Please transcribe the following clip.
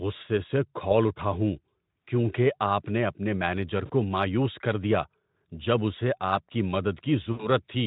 غصے سے کھول اٹھا ہوں کیونکہ آپ نے اپنے مینیجر کو مایوس کر دیا جب اسے آپ کی مدد کی ضرورت تھی۔